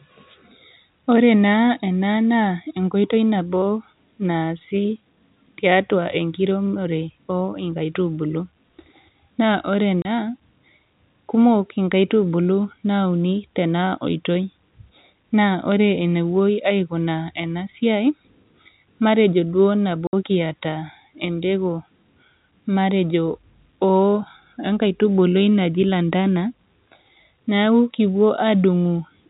Ore naa ena naa enkoitoi nabo naasi tiatua enkiremore oinkaitubulu naa ore ena kumok inkaitubulu nauni tena oitoi naa ore enepuoi aikunaa ena siai matejo duo nabo kiata empeku matejo oh enkaitubului naji lantana neaku kipuo adung'u